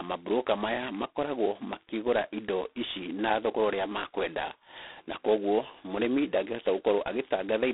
maburũka maya makoragwo makĩgũra indo ici na thogora ũrĩa makwenda, na kwoguo mũrĩmi ndangĩhota gũkorwo agĩtangatha